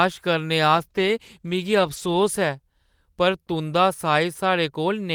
करने आस्तै मिगी अफसोस ऐ पर तुंʼदा साइज़ साढ़े कोल